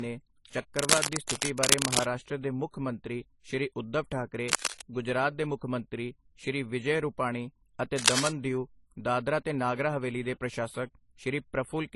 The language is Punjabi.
ਨੇ ਚੱਕਰਵਾਤ ਦੀ ਸਥਿਤੀ ਬਾਰੇ ਮਹਾਰਾਸ਼ਟਰ ਦੇ ਮੁੱਖ ਮੰਤਰੀ ਸ਼੍ਰੀ ਉਧਵ ਠਾਕਰੇ, ਗੁਜਰਾਤ ਦੇ ਮੁੱਖ ਮੰਤਰੀ ਸ਼੍ਰੀ ਵਿਜੈ ਰੂਪਾਣੀ ਅਤੇ ਦਮਨ ਦੀਊ, ਦਾਦਰਾ ਤੇ ਨਗਰ ਹਵੇਲੀ ਦੇ ਪ੍ਰਸ਼ਾਸਕ ਸ਼੍ਰੀ ਪ੍ਰਫੁੱਲ ਕੇ